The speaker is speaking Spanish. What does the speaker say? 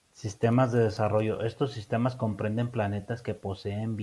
Sistemas en Desarrollo: Estos sistemas comprenden planetas que poseen